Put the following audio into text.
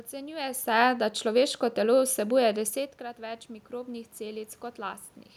Ocenjuje se, da človeško telo vsebuje desetkrat več mikrobnih celic kot lastnih.